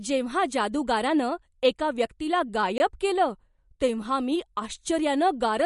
जेव्हा जादूगारानं एका व्यक्तीला गायब केलं तेव्हा मी आश्चर्यानं गारदच